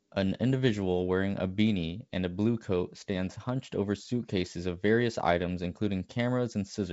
An individual wearing a beanie and a blue coat stands hunched over suitcases of various items including cameras and scissors